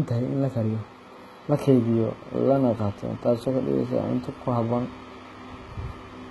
tahay in la kariyo, la kaydiyo, lana qaato, taasoo ka dhigaysa cunto ku habboon